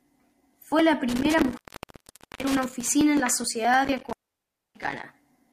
Fue la oficina en la Sociedad